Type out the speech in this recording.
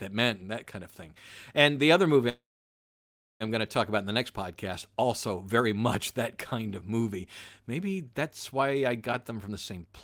that meant and that kind of thing. And the other movie I'm going to talk about in the next podcast, also very much that kind of movie. Maybe that's why I got them from the same